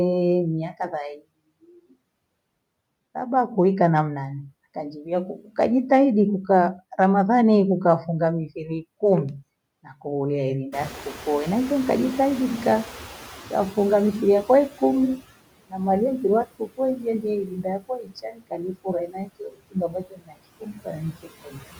miaka zaa labda kuwika namnani akanjivyaku kuvuka jitahidi kukaa, Ramadhani iku kafunga mifiri kumu na kuulia enda sikukuu enazo ntajitahidi nika- nikafunga nusu yakwe kumi na malezilwa ku kwenje ndili nda kwecha nikalifula na ikiwa hiki ndo ambacho nakikumbuka na nikifurie.